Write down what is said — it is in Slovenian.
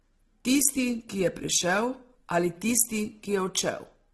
Tisti, ki je prišel, ali tisti, ki je odšel?